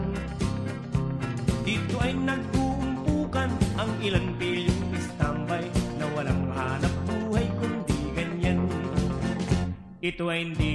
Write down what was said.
Dito ay nagkuumpukan ang ilang bilyon hanap buhay kundi ganyan Ito ay hindi